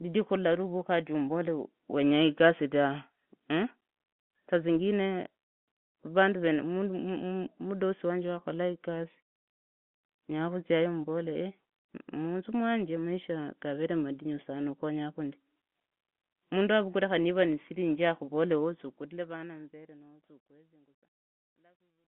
Ridhikha ila navukhaa umbola ndenya igasi ta, suzingine mudosi wanje wakhola igasi nyala khazia yo mbole munzu mwanje muisha gavere muhinyu sana khonyakhu ndi, mundu anigure khari niva niisiringi akhuvoree zia igurire vana khari niva ni mbeere noo zinguza alaf